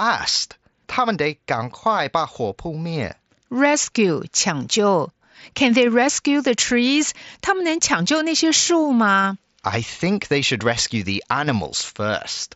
fast. 他们得赶快把火扑灭。Rescue 抢救，Can they rescue the trees？他们能抢救那些树吗？I think they should rescue the animals first。